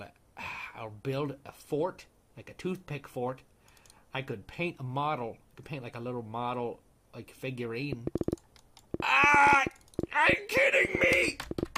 uh, I'll build a fort like a toothpick fort. I could paint a model. I could paint like a little model like figurine. Ah! Are you kidding me?